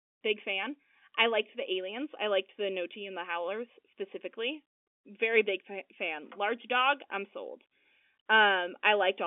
Big fan. I liked the aliens. I liked the Noti and the Howlers specifically. Very big fa- fan. Large dog, I'm sold. Um, I liked